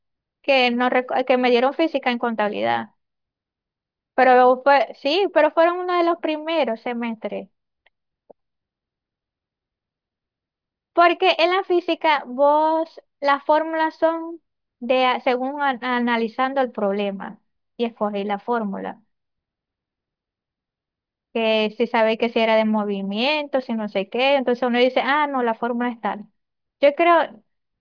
que, no, recu- que me dieron física en contabilidad, pero fue, sí, pero fueron uno de los primeros semestres, porque en la física vos, las fórmulas son de, a- según an- analizando el problema, y escogí la fórmula. que si sabe que si era de movimiento, si no sé qué, entonces uno dice, ah, no, la fórmula es tal. Yo creo,